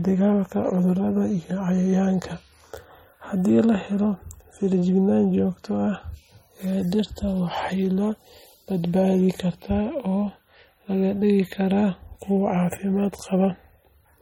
dagaalama cudurrada iyo cayayaanka. Haddii la helo feejignaan joogto ah, dhirtaas waxaa la badbaadin karaa oo laga dhigi karaa kuwo caafimaad qaba